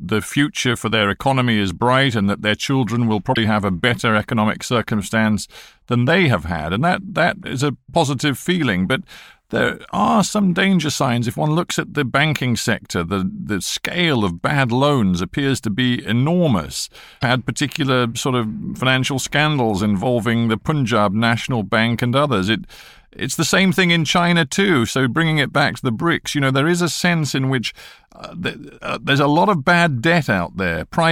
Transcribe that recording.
the future for their economy is bright and that their children will probably have a better economic circumstance than they have had. And that, that is a positive feeling. But there are some danger signs. If one looks at the banking sector, the, the scale of bad loans appears to be enormous. had particular sort of financial scandals involving the Punjab National Bank and others. It, it's the same thing in China too. So bringing it back to the BRICS, you know, there is a sense in which uh, uh, there's a lot of bad debt out there,